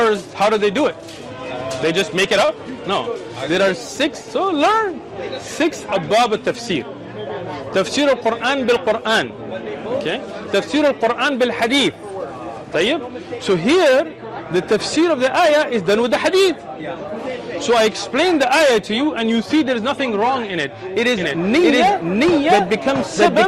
scholars how do they do it they just make it up? No. There are six, so learn. Six above tafsir. Tafsir Quran bil Quran. Okay. Tafsir Quran bil Hadith. طيب. So here, the tafsir of the ayah is done with the hadith. So I explain the ayah to you and you see there is nothing wrong in it. It is niyyah that becomes sabab for